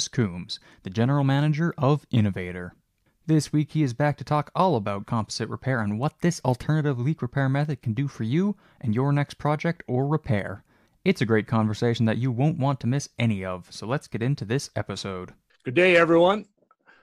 Coombs, the general manager of Innovator. This week he is back to talk all about composite repair and what this alternative leak repair method can do for you and your next project or repair. It's a great conversation that you won't want to miss any of, so let's get into this episode. Good day, everyone